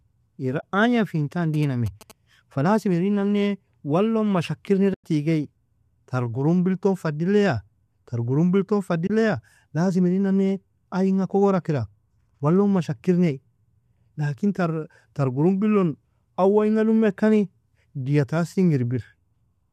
ir agnafintani dinam, falasim irinane wallon mashaka igrneda tigai, tar gurumbilton fadiliya, tar gurumbilton fadiliya لازم irinane, ainga kogora kira, wallon mashak irgni, لكن tar gurumbilon awo inga dumekani, diya tasinga irbir.